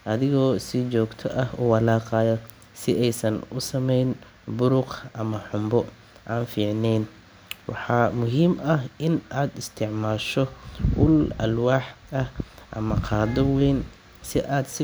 adigoo si joogto ah u walaaqaya si aysan u samayn buruq ama xumbo aan fiicneyn. Waxaa muhiim ah in aad isticmaasho ul alwaax ah ama qaaddo weyn si aad si